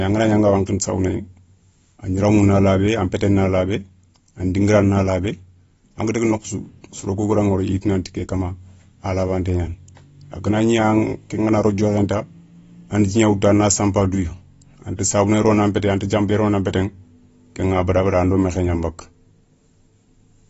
anganagni anga wankhini ti sabouné a gniramou na labé, an pété na labé, an diguira na labé, angadaga nokhou sou soro kou gada ηori iwa tou nanti ké kamma, a labanté gnani. kha ganagni an ké ngana ro djokhé nta ana dji gna woutou a na sanpa douya anta sabouné ronan pété anti dianpé ronan pété keηa abada bada ando mékhé gnan bakka.